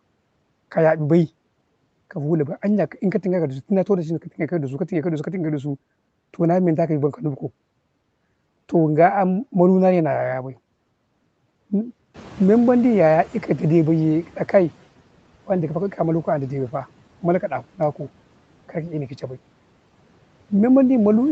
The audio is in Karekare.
ka ya ნi bay, ka fula bay, anya in ka tun ganau ka dusuu, tuna tau nnisu ka tu ne ka dusu, toh na merta men me'm ɗi ka isikau, toh ga'an manu na eh ma yaya bay men mendi yaya i'kau dai-dai bay yee a kai, wane dukau ka ɗahu ga ko, ka eh 'nni kica bay, men mendi malu